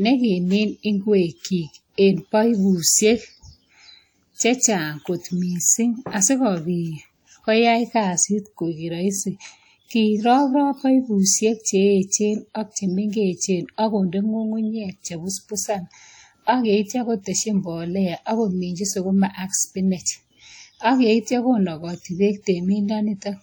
negimin ingwekyik en paipusiek che chang kot mising asigopit koyai kasit koek raisi. Kiroprop paipusiek che eechen ak chemengechen ak konde ngungunyek che puspusan ak yeitya kotesyi mbolea ak kominji suguma ak sipinech ak yeitya konogoti beek temindanito.